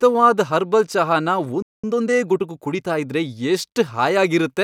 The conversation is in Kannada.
ಹಿತವಾದ್ ಹರ್ಬಲ್ ಚಹಾನ ಒಂದೊಂದೇ ಗುಟುಕು ಕುಡೀತಾ ಇದ್ರೆ ಎಷ್ಟ್ ಹಾಯಾಗಿರತ್ತೆ.